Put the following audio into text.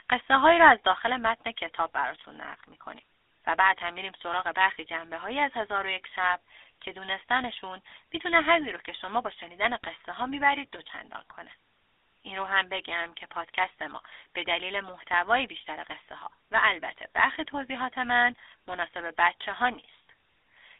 قصه هایی رو از داخل متن کتاب براتون نقل میکنیم و بعد هم میریم سراغ برخی جنبه هایی از هزار و یک شب که دونستنشون میتونه هزی رو که شما با شنیدن قصه ها میبرید دوچندان کنه. این رو هم بگم که پادکست ما به دلیل محتوای بیشتر قصه ها و البته برخی توضیحات من مناسب بچه ها نیست.